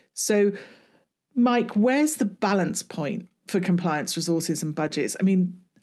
so mike where's the balance point for compliance resources and budgets i mean